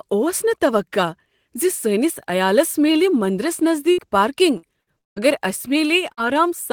اوس نہٕ توقع ز سٲنس عیالس میلہ مندرس نزدیٖک پارکنگ، مگر اسہ میلیٛیہ آرام